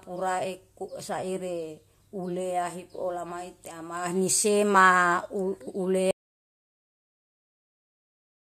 apura eku saire, ulea hepolamae tamahisema ulea